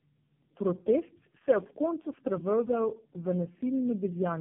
Protest se je ob koncu sprevrgel v nasilno divjanje.